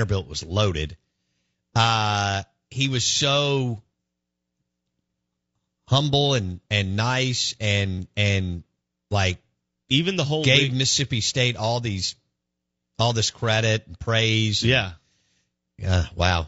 Vanderbilt was loaded. Uh, he was so humble and and nice and and like even the whole gave Mississippi State all these all this credit and praise. And, yeah. Yeah. Wow.